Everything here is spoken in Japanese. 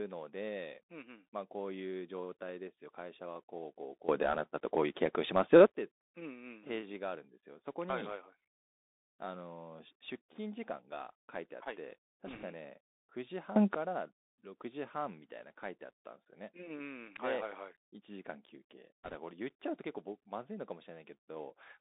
ので、まあ、こういう状態ですよ、会社はこうこうこうで、あなたとこういう契約しますよって提示があるんですよ。そこに、はいはいはい、あのー、出勤時間が書いてあって、はい、確かね、うん、9時半から6時半みたいな書いてあったんですよね。うんうんはいはいはい、1時間休憩。あ、だからこれ言っちゃうと結構僕まずいのかもしれないけど、